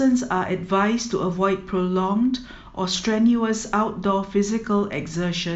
are advised to avoid prolonged or strenuous outdoor physical exertion